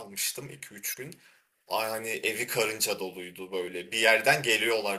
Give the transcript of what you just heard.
kalmıştım iki üç gün. Ay, Hani evi karınca doluydu böyle. Bir yerden geliyorlardı